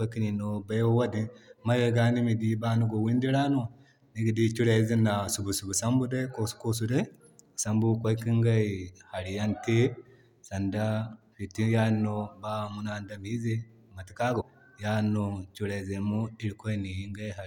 kani no baywa wadin meyayga no ba day nigo widi ra niga di meayayga no niga di curayze na subu-subu sambu day kosu-kosu day sambu ki kway kinga hari te, sanda fitti. Ya din no ba munadamize mata kan aga Ya din no kureyze mo irikoy ŋiga